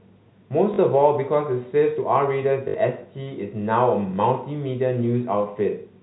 most of all because it says to our readers that S T is now a multimedia news outfit